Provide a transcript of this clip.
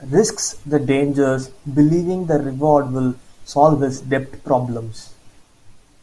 risks the dangers believing the reward will solve his debt problems.